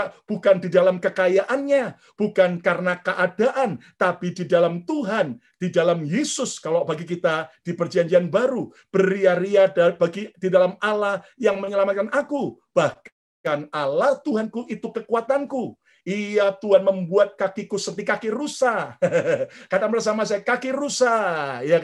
bukan di dalam kekayaannya, bukan karena keadaan, tapi di dalam Tuhan, di dalam Yesus kalau bagi kita di perjanjian baru, beria-ria bagi di dalam Allah yang menyelamatkan aku. Bahkan Allah Tuhanku itu kekuatanku. Iya Tuhan membuat kakiku seperti kaki rusa. Kata bersama saya kaki rusa, ya